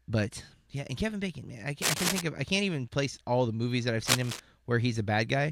but yeah, and Kevin Bacon, man, I, I can think of I can't even place all the movies that I've seen him where he's a bad guy,